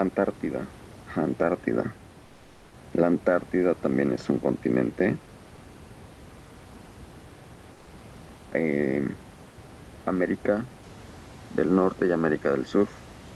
Antártida. Ajá, Antártida. La Antártida también es un continente. Eh, América. del Norte y América del Sur,